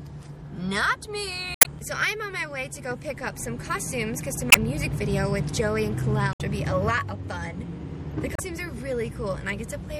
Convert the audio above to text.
Not me. So I'm on my way to go pick up some costumes because tomorrow a music video with Joey and Kalel, should be a lot of fun. The costumes are really cool and I get to play